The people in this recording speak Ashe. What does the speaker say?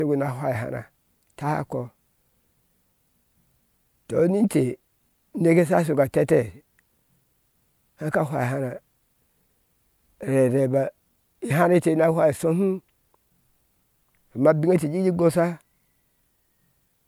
otekepe na fwai e hara takɔ tɔnin te uneke ye sha shoka a tɛtɛ haka fwai ihara rɛrɛba iharate te na fwai shohum imak dumete she go sha